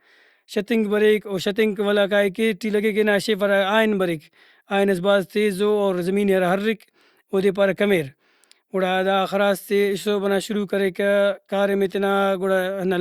شتینک بریک ؤ شتینک ولا کائک ایٹی لگیک اینا شیف ہرا آہن بریک آہن ئس بھاز تیزو اور زمینے ہرا ارۤک اودے پارہ کمیرگڑا دا خراس تے صوب نا شروع کریکہ کاریمے تینا گڑا ہندا